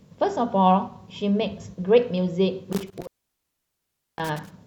first of all she makes great music which